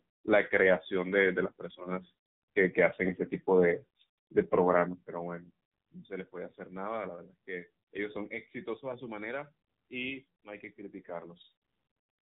la creación de, de las personas que, que hacen ese tipo de, de programas, pero bueno, no se les puede hacer nada, la verdad es que ellos son exitosos a su manera y no hay que criticarlos.